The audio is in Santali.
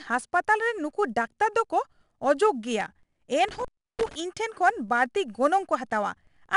ᱦᱟᱥᱯᱟᱛᱟᱞ ᱨᱤᱱ ᱱᱩᱠᱩ ᱰᱟᱠᱛᱟᱨ ᱫᱚᱠᱚ ᱚᱡᱳᱜᱽ ᱜᱮᱭᱟ, ᱮᱱᱦᱚᱸ ᱤᱧ ᱴᱷᱮᱱ ᱠᱷᱚᱱ ᱵᱟᱹᱲᱛᱤ ᱜᱚᱱᱚᱝ ᱠᱚ ᱦᱟᱛᱟᱣᱟ ᱟᱨ